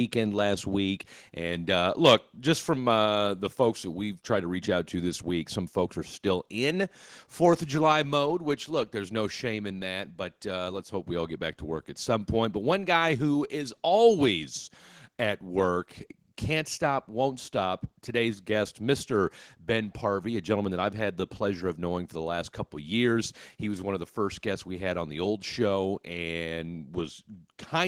weekend last week. And uh, look, just from uh, the folks that we've tried to reach out to this week, some folks are still in 4th of July mode, which look, there's no shame in that. But uh, let's hope we all get back to work at some point. But one guy who is always at work can't Stop, Won't Stop. Today's guest, Mr. Ben Parvey, a gentleman that I've had the pleasure of knowing for the last couple years. He was one of the first guests we had on the old show and was kind